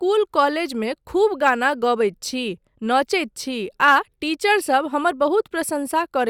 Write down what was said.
इसकुल कॉलेजमे खूब गाना गबैत छी, नचैत छी आ टीचरसब हमर बहुत प्रशंसा